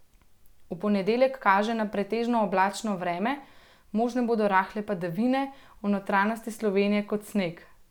V ponedeljek kaže na pretežno oblačno vreme, možne bodo rahle padavine, v notranjosti Slovenije kot sneg.